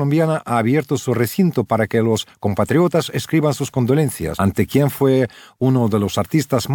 colombiana ha abierto su recinto para que los compatriotas escriban sus condolencias ante quien fue uno de los artistas